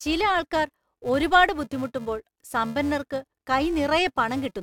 ചില ആൾക്കാർ ഒരുപാട് ബുദ്ധിമുട്ടുമ്പോൾ സമ്പന്നർക്ക് കൈ നിറയെ പണം കിട്ടുന്നു.